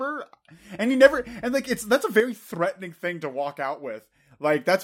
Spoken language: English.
and he never and like it's that's a very threatening thing to walk out with like that's